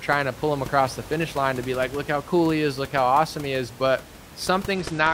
trying to pull him across the finish line to be like, look how cool he is, look how awesome he is. But something's not